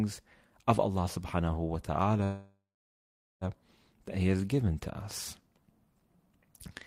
of Allah subhanahu wa ta'ala that He has given to us.